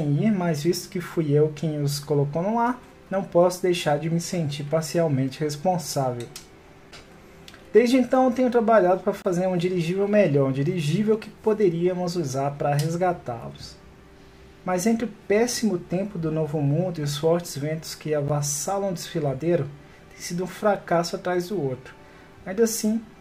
em ir, mas visto que fui eu quem os colocou no ar, não posso deixar de me sentir parcialmente responsável. Desde então, tenho trabalhado para fazer um dirigível melhor, um dirigível que poderíamos usar para resgatá-los. Mas entre o péssimo tempo do Novo Mundo e os fortes ventos que avassalam o desfiladeiro, tem sido um fracasso atrás do outro. Ainda assim,